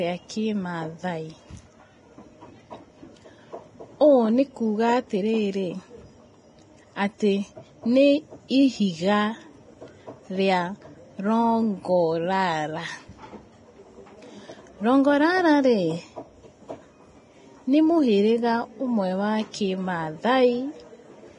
rĩa kĩmathai. Ũũ nĩ kuuga atĩrĩrĩ, atĩ nĩ ihiga rĩa Rongo-Rara, Rongo-Rara-rĩ, nĩ mũhĩrĩga ũmwe wa kĩmathai,